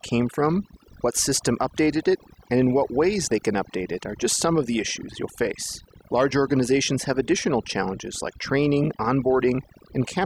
came from, what system updated it, and in what ways they can update it are just some of the issues you'll face. Large organizations have additional challenges like training, onboarding, and